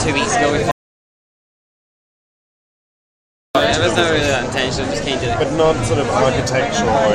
two weeks ago we thought, not, it was really that intentional, just came to it. But not sort of architectural or